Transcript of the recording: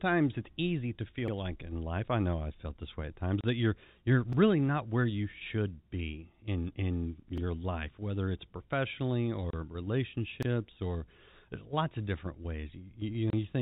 sometimes it's easy to feel like in life, I know I felt this way at times, that you're you're really not where you should be in in your life, whether it's professionally or relationships or lots of different ways. You you, you think,